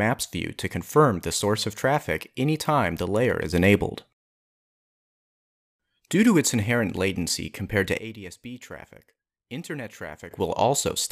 Maps view to confirm the source of traffic any time the layer is enabled. Due to its inherent latency compared to ADS-B traffic, internet traffic will also